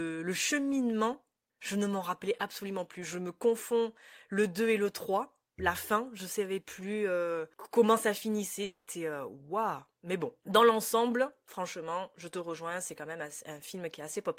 le cheminement, je ne m'en rappelais absolument plus. Je me confonds le 2 et le 3 la fin, je savais plus euh, comment ça finissait, c'était euh, waouh. Mais bon, dans l'ensemble, franchement, je te rejoins, c'est quand même un film qui est assez